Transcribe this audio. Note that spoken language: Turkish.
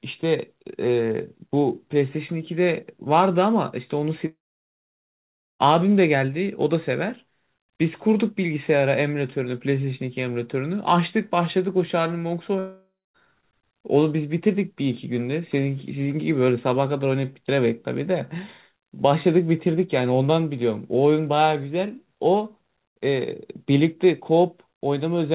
işte e, bu PlayStation 2'de vardı ama işte onun CD'sini Abim de geldi, o da sever. Biz kurduk bilgisayara emülatörünü, PlayStation 2 emülatörünü. Açtık, başladık o Charlie Monks'u Onu biz bitirdik bir iki günde. Senin, sizinki gibi böyle sabaha kadar oynayıp bitiremedik tabii de. Başladık bitirdik yani ondan biliyorum. O oyun baya güzel. O e, birlikte co-op oynama